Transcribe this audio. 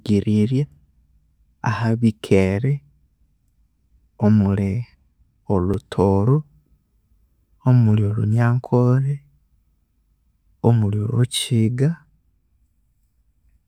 erilhugirirya ahabikere, omulhi olhutoro, olhunyankoree, omuli olhukiga,